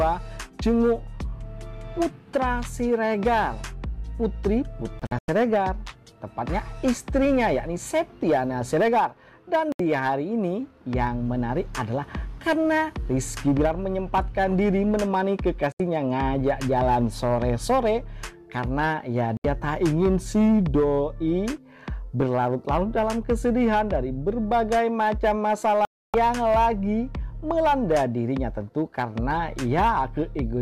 jenguk Putra Siregar, Putri Putra Siregar, tepatnya istrinya yakni Septiana Siregar. Dan di hari ini yang menarik adalah karena Rizky Bilar menyempatkan diri menemani kekasihnya ngajak jalan sore-sore karena ya dia tak ingin si doi berlarut-larut dalam kesedihan dari berbagai macam masalah yang lagi melanda dirinya tentu karena ya keegoisan